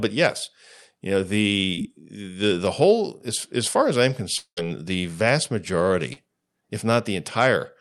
but yes, you know the the the whole as as far as I'm concerned, the vast majority if not the entire